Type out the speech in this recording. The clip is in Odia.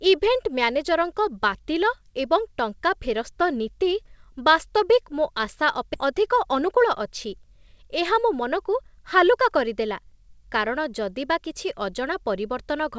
ଇଭେଣ୍ଟ ମ୍ୟାନେଜରଙ୍କ ବାତିଲ ଏବଂ ଟଙ୍କା ଫେରସ୍ତ ନୀତି ବାସ୍ତବିକ୍ ମୋ ଆଶା ଅପେକ୍ଷା ଅଧିକ ଅନୁକୂଳ ଅଛି। ଏହା ମୋ ମନକୁ ହାଲୁକା କରିଦେଲା କାରଣ ଯଦି ବା କିଛି ଅଜଣା ପରିବର୍ତ୍ତନ